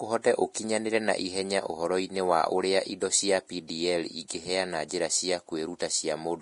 kũhoteke ũkinyanĩre na ihenya ũhoro-inĩ wa ũrĩa indo cia DPL ingĩheana njĩra cia kwĩruta cia mũndũ